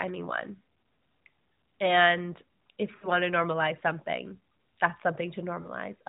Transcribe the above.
anyone and if want to normalize something that's something to normalize